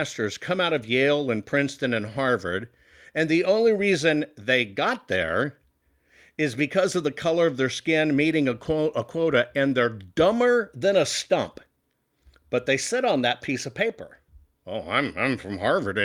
masters come out of Yale and Princeton and Harvard, and the only reason they got there is because of the color of their skin meeting a, a quota, and they're dumber than a stump. But they sit on that piece of paper. Oh, I'm, I'm from Harvard and